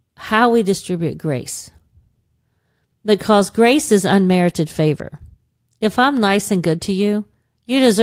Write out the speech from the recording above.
how we distribute grace. Because grace is unmerited favor. If I'm nice and good to you, you deserve